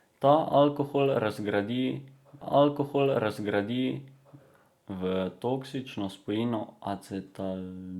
Ta alkohol razgradi v toksično spojino acetaldehid.